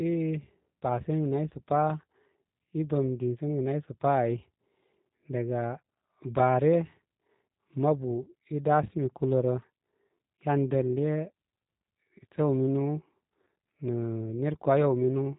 ipasinimi naysə pa i bəmi dinsənəgə nay sə pa ai daga baa ryə mabu i dasimi kulə rə en dəl iyə səw minu nə nerkuwa yaw minu